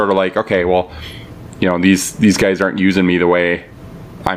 sort of like, okay, well, you know, these these guys aren't using me the way I'm